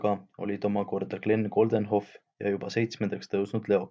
olid oma korda Glen Coldenhoff ja juba seitsmendaks tõusnud Leok.